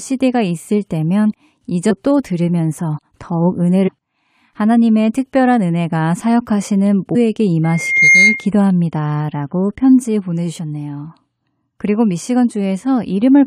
CD가 있을 때면 이전 또 들으면서 더욱 은혜를 하나님의 특별한 은혜가 사역하시는 모두에게 임하시기를 기도합니다. 라고 편지 보내주셨네요. 그리고 미시건주에서 이름을